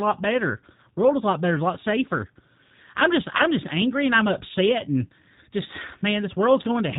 a lot better. World was a lot better, It's a lot safer. I'm just I'm just angry and I'm upset and just man, this world's going to